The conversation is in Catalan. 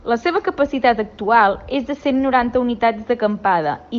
La seva capacitat actual és de cent noranta unitats d'acampada